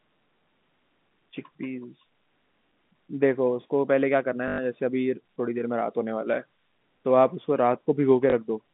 chickpeas देखो उसको पहले क्या करना है ना जैसे अभी थोड़ी देर में रात होने वाला है तो आप उसको रात को भिगो के रख दो